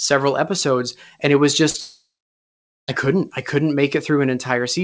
several episodes and it was just I, couldn't. I couldn't make it through an entire season